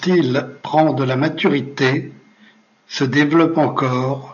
style prend de la maturité, se développe encore,